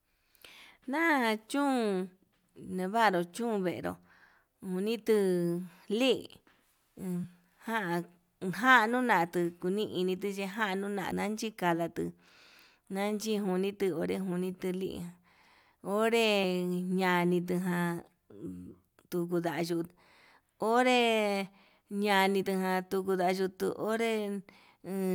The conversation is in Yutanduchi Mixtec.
Nachún nevaru chún venró, unituu lii nijan jan nunatu tukuni ini jan tuu nunatu nanchikada aketuu nanjinitu, onre njuni nuu liján onre ñani tujan tuku nda yutuu onre ñanitujan ndayutu onré